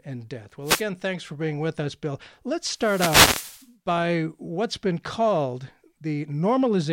and death. Well, again, thanks for being with us, Bill. Let's start out by what's been called the normalization